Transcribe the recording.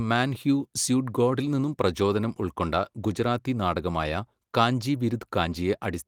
man who sued ഗോഡിൽ നിന്ന് പ്രചോദനം ഉൾക്കൊണ്ട ഗുജറാത്തി നാടകമായ കാഞ്ചി വിരുധ് കാഞ്ചിയെ